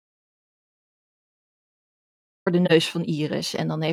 winkelen, de neus van Iris. En dan heeft